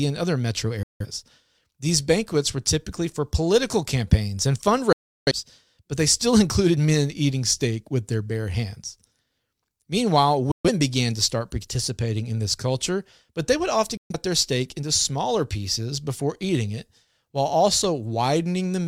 and other metro areas. These banquets were typically for political campaigns and fundraisers, but they still included men eating steak with their bare hands. Meanwhile, women began to start participating in this culture, but they would often cut their steak into smaller pieces before eating it, while also widening the